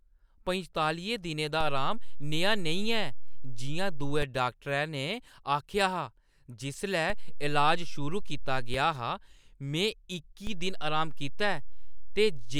पंतालियें दिनें दा अराम नेहा नेईं ऐ जिʼयां दुए डाक्टरै ने आखेआ हा जिसलै इलाज शुरू कीता गेआ हा। में इक्की दिन अराम कीता ऐ ते